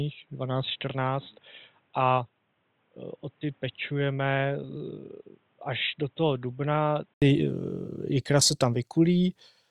12-14 a eh, o ty pečujeme až do toho dubna, ty jikra se tam vykulí,